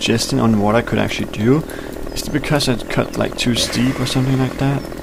suggestion on what I could actually do? Is it because I cut like too steep or something like that?